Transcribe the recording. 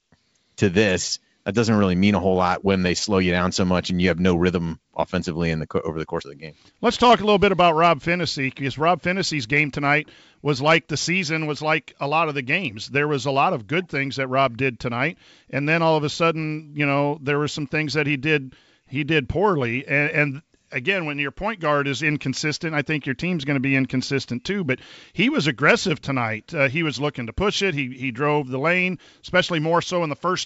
to this. That doesn't really mean a whole lot when they slow you down so much and you have no rhythm offensively in the over the course of the game. Let's talk a little bit about Rob Phinisee because Rob Phinisee's game tonight was like the season was like a lot of the games. There was a lot of good things that Rob did tonight, and then all of a sudden, you know, there were some things that he did he did poorly, and, and again, when your point guard is inconsistent, I think your team's going to be inconsistent too. But he was aggressive tonight. Uh, he was looking to push it. He he drove the lane, especially more so in the first